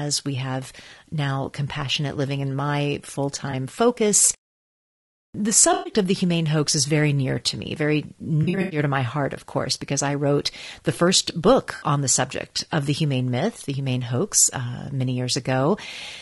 as we have now compassionate living in my full time focus. The subject of the humane hoax is very near to me, very near and dear to my heart, of course, because I wrote the first book on the subject of the humane myth, the humane hoax, uh, many years ago.